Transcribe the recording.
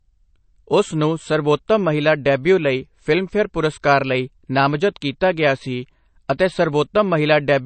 ਉਸ ਨੂੰ ਸਰਬੋਤਮ ਮਹਿਲਾ ਡੈਬਿਊ ਲਈ ਫ਼ਿਲਮਫੇਅਰ ਪੁਰਸਕਾਰ ਲਈ ਨਾਮਜ਼ਦ ਕੀਤਾ ਗਿਆ ਸੀ ਅਤੇ ਸਰਬੋਤਮ ਮਹਿਲਾ ਡੈਬਿਊ